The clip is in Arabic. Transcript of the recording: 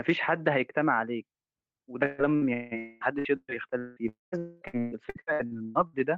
مفيش حد هيجتمع عليك وده كلام يعني حدش يقدر يختلف فيه عايز لك ان الفكره ان النقد ده